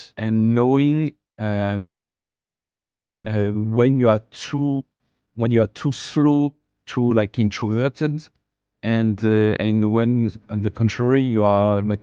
and knowing uh, uh, when you are too when you are too slow, too like introverted, and and when on the contrary you are like